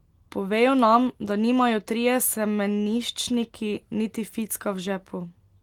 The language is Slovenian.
Povejo nam, da nimajo trije semeniščniki niti ficka v žepu.